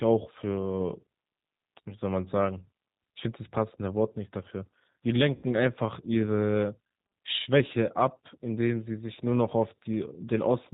auch für, wie soll man sagen, ich finde das passende Wort nicht dafür. Die lenken einfach ihre Schwäche ab, indem sie sich nur noch auf die, den Osten